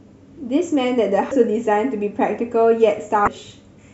this meant that the were designed to be practical yet stylish